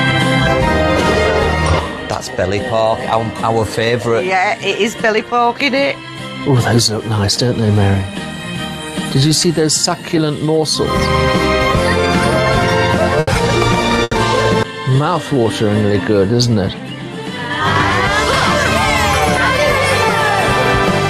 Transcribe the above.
That's belly pork, our, our favourite. Yeah, it is belly pork, isn't it? Oh, those look nice, don't they, Mary? Did you see those succulent morsels? Mouthwateringly good, isn't it?